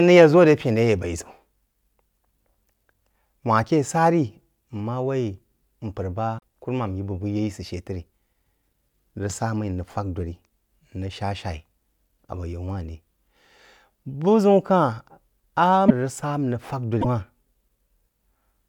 rəg ya ʒō a ré pən ré yeí baí ʒəu – wām ke sa rí n má wai mpər ba á kurumān yí bəg yé asə shə trí, rəg sá mmí n rəg fak dōdrí, n rəg sha-sha-í abō yaú wanh rí. Bəgʒəun ka-hn á rəg sa n rəg fak dōd wanh